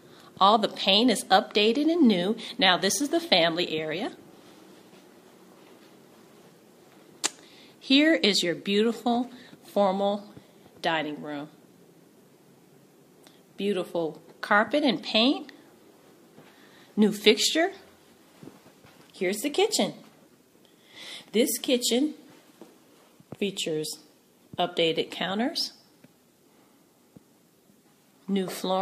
All the paint is updated and new. Now this is the family area. Here is your beautiful formal dining room. Beautiful carpet and paint. New fixture. Here's the kitchen. This kitchen features updated counters, new flooring,